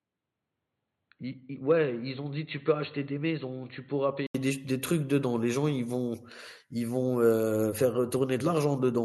Ils, ils- ouais, ils ont dit, tu peux acheter des maisons, tu pourras payer des, des trucs dedans. Les gens, ils vont, ils vont euh, faire retourner de l'argent dedans,